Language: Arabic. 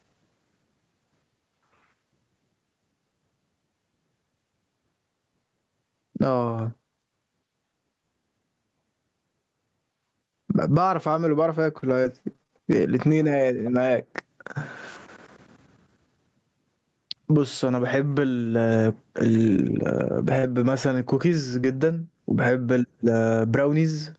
اه بعرف اعمل وبعرف اكل عادي الاتنين عادي معاك بص انا بحب ال ال بحب مثلا الكوكيز جدا وبحب البراونيز